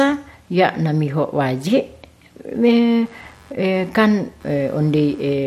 ya namiho waji' kan ondei